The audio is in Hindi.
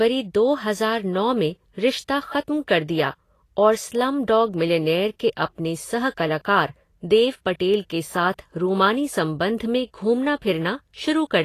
दो हज़ार नौ में रिश्ता खत्म कर दिया और स्लमडॉग मिलिनेयर के अपने सह कलाकार देव पटेल के साथ रूमानी संबंध में घूमना फिरना शुरू कर